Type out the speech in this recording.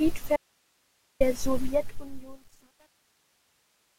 Friedfertigkeit der Sowjetunion zu erzwingen.